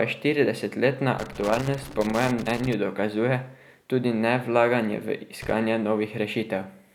štiridesetletna aktualnost po mojem mnenju dokazuje tudi nevlaganje v iskanje novih rešitev.